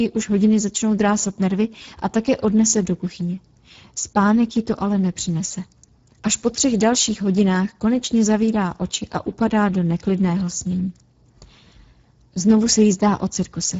ji už hodiny začnou drásat nervy a tak je odnese do kuchyně. Spánek jí to ale nepřinese. Až po třech dalších hodinách konečně zavírá oči a upadá do neklidného snění. Znovu se jí zdá o cirkose.